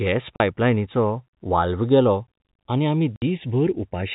Gas पायपलायनीचो valve गेलो आनी आमी दीसभर उपाशीं.